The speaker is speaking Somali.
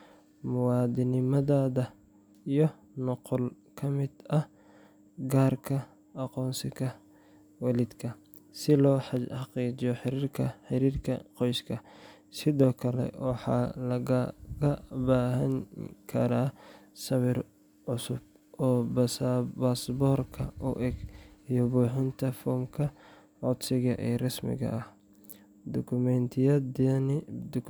muwaadinimadaada, iyo nuqul ka mid ah kaarka aqoonsiga waalidka, si loo xaqiijiyo xiriirka qoyska. Sidoo kale, waxaa lagaaga baahan karaa sawir cusub oo baasaboorka u eg iyo buuxinta foomka codsiga ee rasmiga ah.